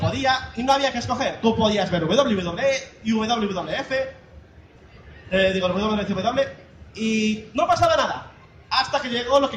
podía y no había que escoger. Tú podías ver WWE y WWF, eh, digo, WCW, e, e, y no pasaba nada hasta que llegó lo que